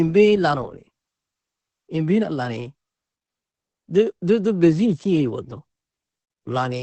imbi-ĩ lanuũ ni, imbi hunã laniĩ, du du bênzin čî ye yugonnú laniĩ